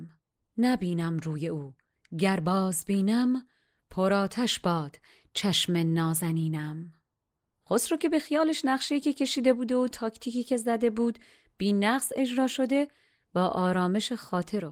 نبینم روی او گر باز بینم پراتش باد چشم نازنینم خسرو که به خیالش نقشه‌ای که کشیده بوده و تاکتیکی که زده بود بی نقص اجرا شده با آرامش خاطر و